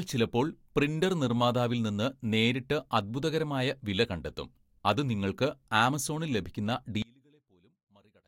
ചിലപ്പോൾ പ്രിൻറ്റർ നിർമ്മാതാവിൽ നിന്ന് നേരിട്ട് അത്ഭുതകരമായ വില കണ്ടെത്തും, അത് നിങ്ങൾക്ക് ആമസോണിൽ ലഭിക്കുന്ന ഡീലുകളെ പോലും മറികടക്കും.